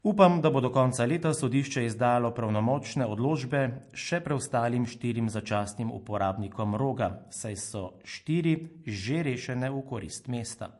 Upam, da bo do konca leta sodišče izdalo pravnomočne odločbe še preostalim štirim začasnim uporabnikom Roga, saj so štiri že rešene v korist mesta.